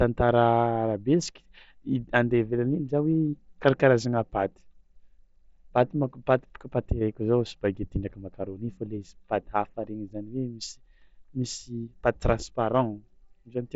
ara-tantara besiky i ande hivelany igny zany karakarazana paty, paty manko paty baka paty heky zao spaghetti ndreky macaroni fô le izy paty hafa regny misy misy paty transparent igny zao